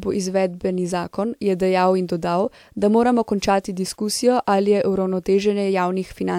bo izvedbeni zakon, je dejal in dodal, da moramo končati diskusijo, ali je uravnoteženje javnih financ